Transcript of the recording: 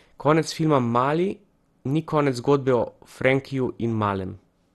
Konec filma Mali ni konec zgodbe o Frenkiju in Malem.